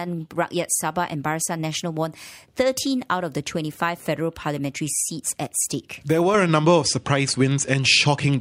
Rakyat Sabah, and Barisan Nasional won 13 out of the 25 federal parliamentary seats at stake. There were a number of surprise wins and shocking